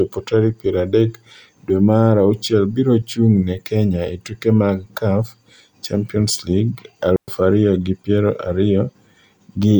tarik piero adek dwe mar auchiel biro chung' ne Kenya e tuke mag CAF Champions League aluf ariyo gi piero ariyo gi